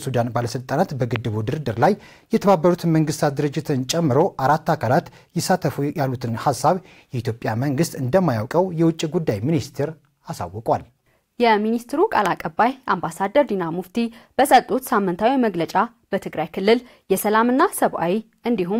የሱዳን ባለስልጣናት በግድቡ ድርድር ላይ የተባበሩት መንግስታት ድርጅትን ጨምሮ አራት አካላት ይሳተፉ ያሉትን ሀሳብ የኢትዮጵያ መንግስት እንደማያውቀው የውጭ ጉዳይ ሚኒስቴር አሳውቋል። የሚኒስትሩ ቃል አቀባይ አምባሳደር ዲና ሙፍቲ በሰጡት ሳምንታዊ መግለጫ በትግራይ ክልል የሰላምና ሰብአዊ እንዲሁም